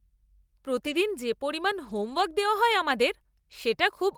প্রতিদিন যে পরিমাণ হোমওয়ার্ক দেওয়া হয় আমাদের সেটা খুব